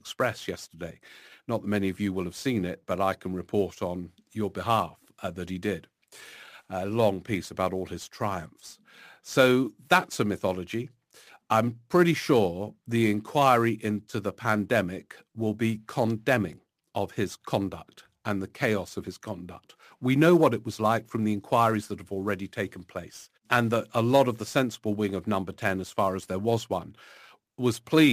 Express yesterday. Not that many of you will have seen it, but I can report on your behalf uh, that he did. A long piece about all his triumphs. So that's a mythology. I'm pretty sure the inquiry into the pandemic will be condemning of his conduct and the chaos of his conduct. We know what it was like from the inquiries that have already taken place, and that a lot of the sensible wing of Number 10, as far as there was one, was pleased